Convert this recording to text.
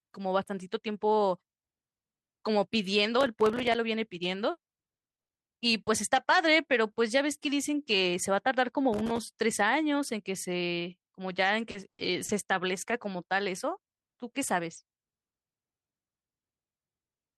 como bastantito tiempo como pidiendo, el pueblo ya lo viene pidiendo. Y pues está padre, pero pues ya ves que dicen que se va a tardar como unos tres años en que se, como ya en que eh, se establezca como tal eso. ¿Tú qué sabes?